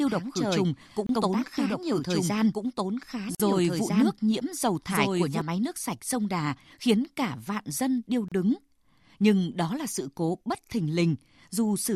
tháng trời. Công tác tiêu độc khử trùng cũng tốn khá nhiều thời gian. Rồi vụ nước nhiễm dầu thải của nhà máy nước sạch sông Đà khiến cả vạn dân điêu đứng. Nhưng đó là sự cố bất thình lình, dù xử